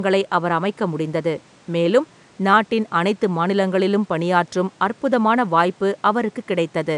அவர் அமைக்க முடிந்தது, மேலும் நாட்டின் அனைத்து மாநிலங்களிலும் பணியாற்றும் அற்புதமான வாய்ப்பு அவருக்கு கிடைத்தது.